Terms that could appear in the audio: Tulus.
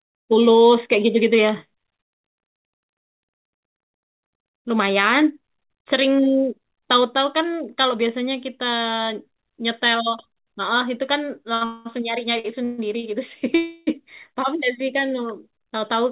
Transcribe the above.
Tulus kayak gitu-gitu ya. Lumayan. Sering tahu-tahu kan kalau biasanya kita nyetel, nah itu kan langsung nyari-nyari sendiri gitu sih. Paham nggak sih kan tahu-tahu